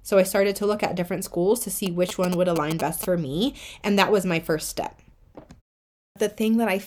So I started to look at different schools to see which one would align best for me. And that was my first step. the thing that I